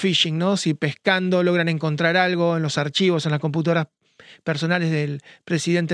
phishing, ¿no? Si pescando logran encontrar algo en los archivos, en las computadoras personales del presidente